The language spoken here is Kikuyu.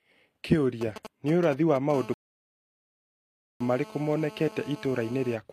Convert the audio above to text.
Kĩũria ni urathi wa maũndũ mariko monekete itũũra-inĩ rĩakwa